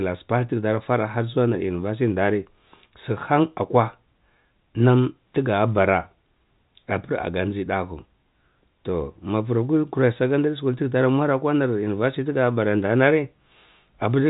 class part ni tita fara har zuwa nir universitin darri, st. han akwa nam tiga bara appir agaji dakwu toh mapir gkurai secondary shool tigeh tara mur akwa university nan tiga baran danini appir